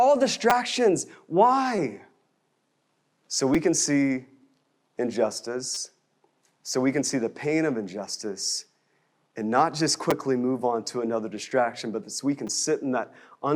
distractions. Why? So we can see injustice, so we can see the pain of injustice, and not just quickly move on to another distraction, but so we can sit in that